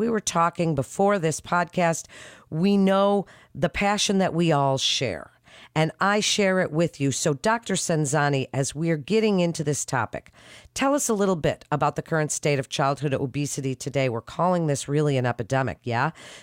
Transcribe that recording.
we were talking before this podcast, we know the passion that we all share. And I share it with you. So, Dr. Censani, as we're getting into this topic, tell us a little bit about the current state of childhood obesity today. We're calling this really an epidemic, yeah?